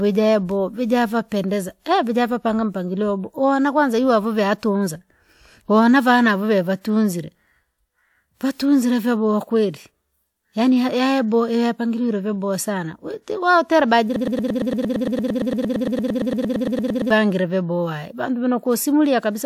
yavujabo, vijavapendeza, vijavapanga mpangilio huona kwanza uhovavu atunza. Hunavana huwa vatunzire. Vatunzire vaboha kweli, yaani ya- yabo pangilio ya boha sana. Witi wotera baji vanavipangile veboha, vantu vakusimilia kabisa